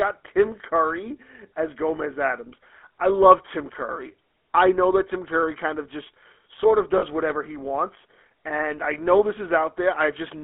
got Tim Curry as Gomez Addams. I love Tim Curry. I know that Tim Curry kind of just sort of does whatever he wants. And I know this is out there. I've just